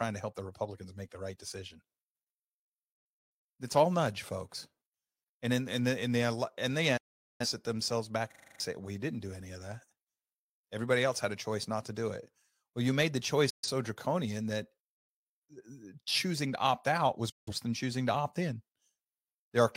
trying to help the republicans make the right decision it's all nudge folks and in, in the in the in the end sit themselves back say we didn't do any of that everybody else had a choice not to do it well you made the choice so draconian that uh, uh, choosing to opt out was than choosing to opt in the arctic